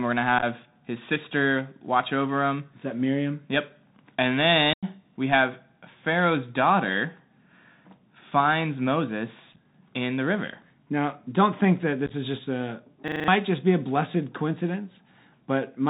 We're gonna have his sister watch over him. Is that Miriam? Yep. And then we have Pharaoh's daughter finds Moses in the river. Now, don't think that this is just a. It might just be a blessed coincidence, but my